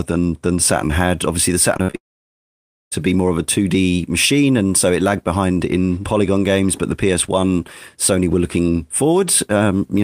than, than Saturn had. Obviously, the Saturn had been to be more of a 2D machine, and so it lagged behind in polygon games. But the PS1, Sony were looking forward. Um, you